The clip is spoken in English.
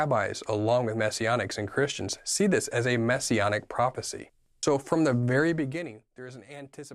rabbis, along with messianics and Christians, see this as a messianic prophecy, so from the very beginning, there is an anticipation